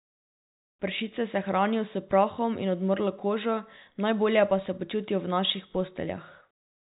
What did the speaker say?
Pršice se hranijo s prahom in odmrlo kožo, najbolje pa se počutijo v naših posteljah.